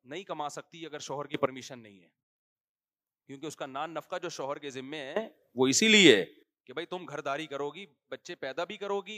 نہیں کما سکتی اگر شوہر کی پرمیشن نہیں ہے کیونکہ اس کا نان نفقہ جو شوہر کے ذمے ہے وہ اسی لیے ہے کہ بھائی تم گھرداری کرو گی بچے پیدا بھی کرو گی